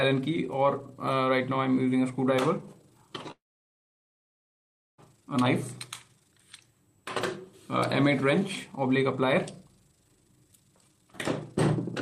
Allen key or uh, right now I'm using a screwdriver, a knife, a M8 wrench oblique applier.